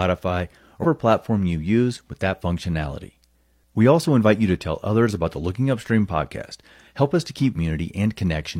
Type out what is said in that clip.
Spotify, platform you use with that functionality. We also invite you to tell others about the Looking Upstream podcast. Help us to keep community and connection